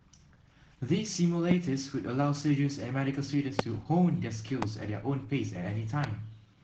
these simulators would allow surgeons and medical students to hone their skills at their own pace at any time